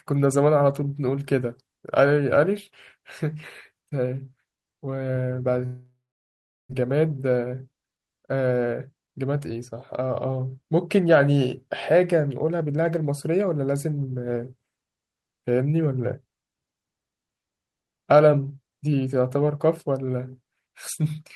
كنا زمان على طول بنقول كده ألف ألف طيب، وبعد جماد آه جماد ايه صح اه اه ممكن يعني حاجة نقولها باللهجة المصرية ولا لازم فاهمني ولا إيه؟ قلم دي تعتبر قاف ولا